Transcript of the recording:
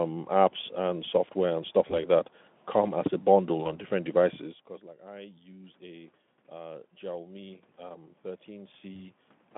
um, apps and software and stuff like that come as a bundle on different devices. Because, like, I use a uh, Xiaomi um, 13C